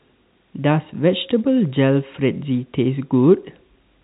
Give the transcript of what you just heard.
Does Vegetable Jalfrezi Taste Good